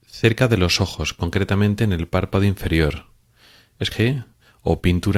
cerca de los ojos, concretamente en el párpado inferior. Es maquillaje o pintura